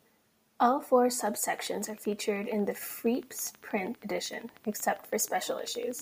All four sub-sections are featured in the FreeP's print edition, except for special issues.